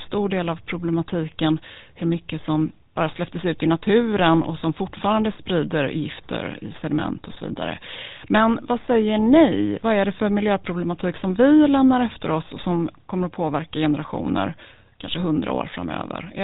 stor del av problematiken hur mycket som bara släpptes ut i naturen och som fortfarande sprider gifter i sediment och så vidare. Men vad säger ni? Vad är det för miljöproblematik som vi lämnar efter oss och som kommer att påverka generationer, kanske hundra år framöver? Är